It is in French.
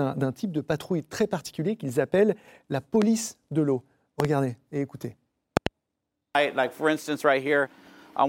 d'un type de patrouille très particulier qu'ils appellent la police de l'eau. Regardez et écoutez. Like for instance, right here, I'm